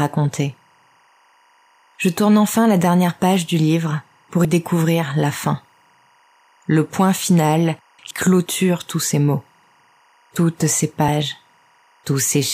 racontée. Je tourne enfin la dernière page du livre pour découvrir la fin. Le point final qui clôture tous ces mots, toutes ces pages, tous ces